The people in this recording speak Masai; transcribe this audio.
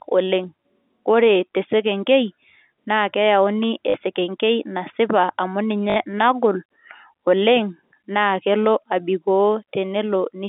oleng. ore te sekenkei naa keyauni esekenkei nasipa amu ninye nagol oleng. naa kelo abikoo tenishetishore